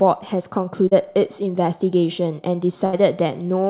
board has concluded its investigation and decided that no